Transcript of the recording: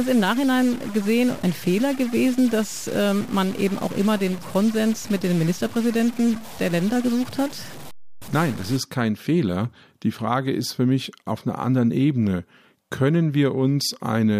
das im Nachhinein gesehen ein Fehler gewesen, dass ähm, man eben auch immer den Konsens mit den Ministerpräsidenten der Länder gesucht hat? Nein, das ist kein Fehler. Die Frage ist für mich auf einer anderen Ebene. Können wir uns eine